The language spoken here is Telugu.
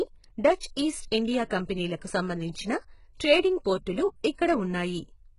డచ్ ఈస్ట్ ఇండియా కంపెనీలకు సంబంధించిన ట్రేడింగ్ పోర్టులు ఇక్కడ ఉన్నాయి.